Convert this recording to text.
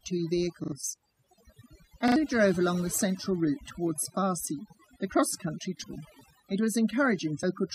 two vehicles. As we drove along the central route towards Farsi, the cross country visible. It was encouraging to local